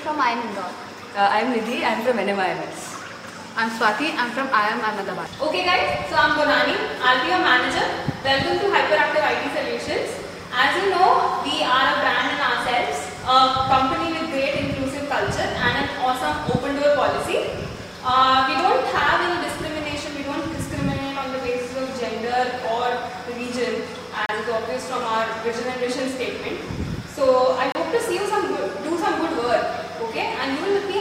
from IIM Indore. Uh, I am Nidhi. I am from NMIMS. I am Swati. I am from IIM Ahmedabad. Okay guys, so I am Bonani. I will be your manager. Welcome to Hyperactive IT Solutions. As you know, we are a brand in ourselves, a company with great inclusive culture and an awesome open door policy. Uh, from our vision and mission statement. So I hope to see you some good, do some good work, okay? And you will be